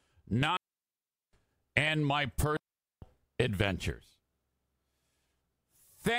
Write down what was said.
nonsense, and my personal adventures.